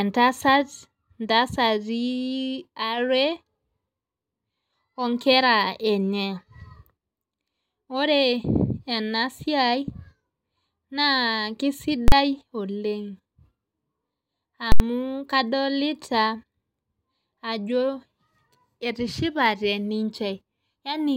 entasat tasati are onkera enye ore ena siai naa kisidai oleng amu kadolita ajo etishipate ninche yaani